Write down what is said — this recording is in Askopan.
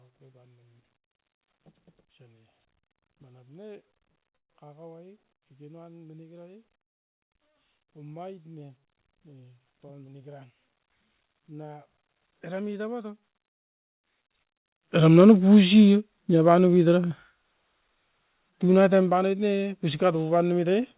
oke panoumi. Osa ne manap ne kakau oi kikinuan minikera oi, omait ne. E tau minikeran, na eran i tamat o eram nonu pusi niaba niomit era, tunatoim banoit e osikat wapan omit ai